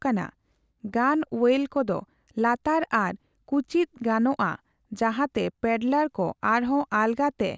ᱠᱟᱱᱟ ᱜᱟᱱᱼᱳᱭᱮᱞ ᱠᱚᱫᱚ ᱞᱟᱛᱟᱨ ᱟᱨ ᱠᱩᱪᱤᱫ ᱜᱟᱱᱚᱜᱼᱟ ᱡᱟᱦᱟᱸᱛᱮ ᱯᱮᱰᱞᱟᱨ ᱠᱚ ᱟᱨᱦᱚᱸ ᱟᱞᱜᱟᱛᱮ